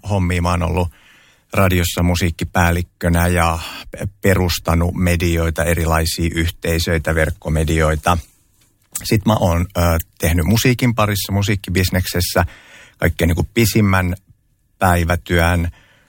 Mä oon ollut radiossa musiikkipäällikkönä ja perustanut medioita, erilaisia yhteisöitä, verkkomedioita – sitten mä oon ö, tehnyt musiikin parissa, musiikkibisneksessä kaikkein niin kuin pisimmän päivätyön –